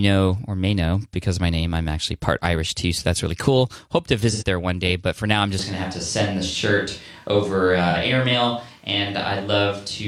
know, or may know, because of my name, I'm actually part Irish too, so that's really cool. Hope to visit there one day, but for now, I'm just going to have to send the shirt over uh, airmail, and I'd love to